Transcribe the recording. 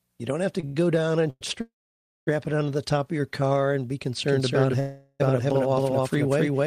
You don't have to go down and strap it onto the top of your car and be concerned about having it blow off in a freeway. It comes in a UPS box. You